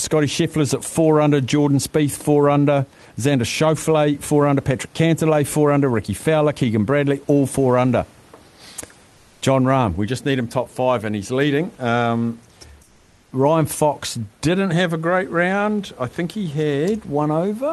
Scotty Scheffler's at four under, Jordan Spieth four under, Xander Schauffele four under, Patrick Cantlay four under, Rickie Fowler, Keegan Bradley all four under. Jon Rahm, we just need him top five, and he's leading. Um, Ryan Fox didn't have a great round. I think he had one over.